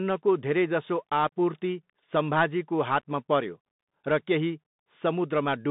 अन्नको धेरैजसो आपूर्ति सम्भाजीको हातमा पऱ्यो र केही समुद्रमा